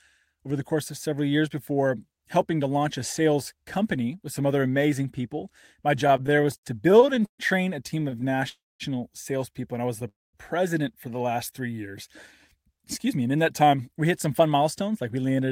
over the course of several years before helping to launch a sales company with some other amazing people. My job there was to build and train a team of national salespeople, and I was the president for the last three years. Excuse me. And in that time, we hit some fun milestones, like we landed